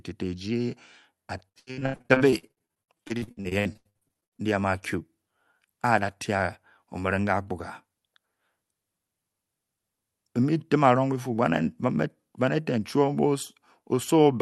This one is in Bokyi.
di-chi eyen di tébe ka da ti omíring ká akpugá bi mu tim´á rung bífú buom eten chuo mbé osowo